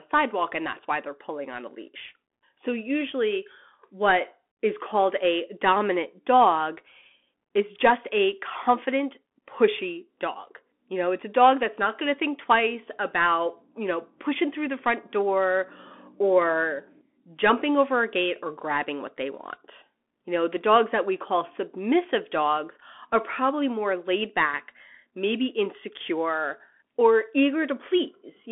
sidewalk, and that's why they're pulling on a leash. So, usually, what is called a dominant dog is just a confident, pushy dog. You know, it's a dog that's not going to think twice about, you know, pushing through the front door or jumping over a gate or grabbing what they want. You know, the dogs that we call submissive dogs are probably more laid back, maybe insecure, or eager to please. You